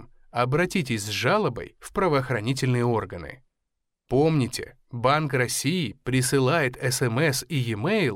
обратитесь с жалобой в правоохранительные органы. Помните, Банк России присылает СМС эм и e-mail